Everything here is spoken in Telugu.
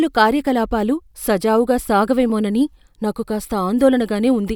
కార్యకలాపాలు సజావుగా సాగవేమోనని నాకు కాస్త ఆందోళనగానే ఉంది.